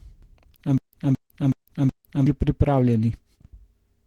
že pripravljeni.